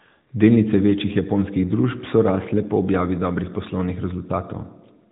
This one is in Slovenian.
Delnice večjih japonskih družb so rasle po objavi dobrih poslovnih rezultatov.